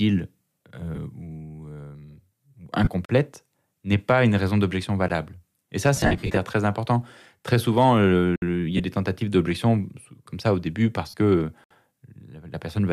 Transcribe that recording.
ou, ou incomplète n'est pas une raison d'objection valable. Et ça, c'est un critère très important. Très souvent, il y des tentatives d'objection comme ça au début parce que la personne va